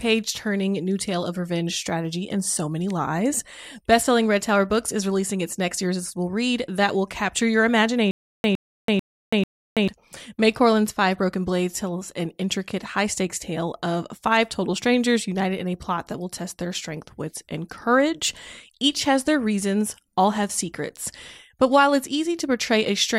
page turning new tale of revenge, strategy, and so many lies. Best selling Red Tower Books is releasing its next irresistible read that will capture your imagination Mai Corland's Five Broken Blades tells an intricate, high stakes tale of five total strangers united in a plot that will test their strength, wits, and courage. Each has their reasons, all have secrets. But while it's easy to portray a